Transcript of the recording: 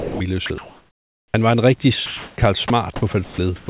kompromilløshed. Han var en rigtig Karl Smart på Falsled på